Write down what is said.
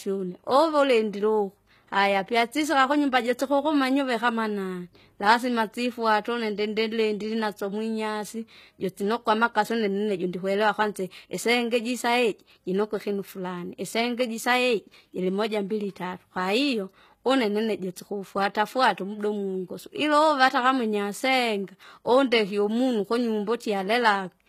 une, uvulindile ughu, aya apyasisye akakunyumba jitsikukumanya uve kama naani, lazima tsifwate une ndindindili ndilinasyo umwinyasi, jutsinukwa amakasi une nine ndujikwelewa akanzi. Isingi jisaiji, jinuku ikinu furani jinuku ikinu furani. Isingi jisaiji, jili moja mbili tatu, kwahiyo, une nine jitsikufwata fwata umuda umungosu ilova atakama unyasenga, undekie umunu kunyumba utie alelake,